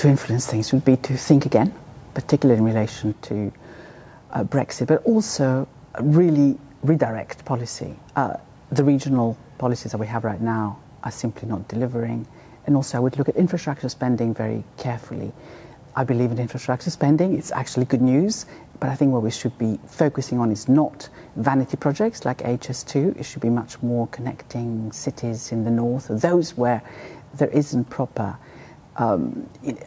to influence things would be to think again, particularly in relation to uh, Brexit, but also really redirect policy. Uh, the regional policies that we have right now are simply not delivering. And also, I would look at infrastructure spending very carefully. I believe in infrastructure spending. It's actually good news. But I think what we should be focusing on is not vanity projects like HS2. It should be much more connecting cities in the north, those where there isn't proper um,